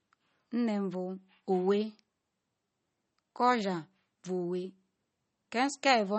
Nim bu owee kaoshan bu owee ke ebu